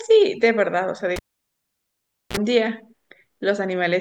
si de verdad, o sea, día los animales